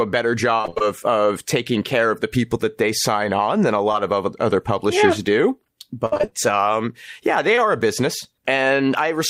a better job of of taking care of the people that they sign on than a lot of other publishers yeah. do. But um, yeah, they are a business, and I